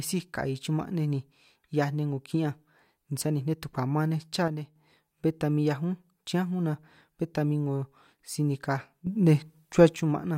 síj ka'i chuman' nej ni 'hiaj nej 'ngo ki'ñanj sani nej tukua maan nej cha nej bé ta min 'hiaj ñúnj, chiñánj ún nan bé ta min 'ngo si nikaj nej chuhua chuman'